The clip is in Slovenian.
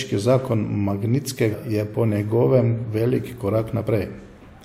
zakon Magnitskega je po njegovem velik korak naprej.